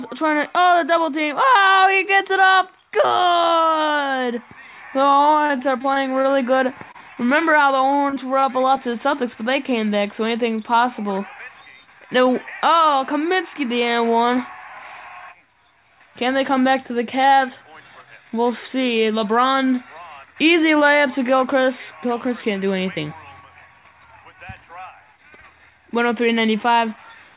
trying to. Oh, the double team. Oh, he gets it up. Good. The Hornets are playing really good. Remember how the Hornets were up a lot to the Celtics, but they came back, so anything's possible. No. Oh, Kaminsky the and one. Can they come back to the Cavs? We'll see. LeBron, easy layup to Gilchrist. Gilchrist can't do anything. 103.95.